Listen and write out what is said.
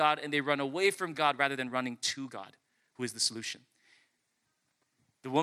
God and they run away from God rather than running to God, who is the solution. The